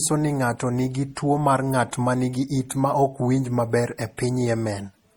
nyiso ni ng’ato nigi tuwo mar ng’at ma nigi it ma ok winjo maber e piny Yemen?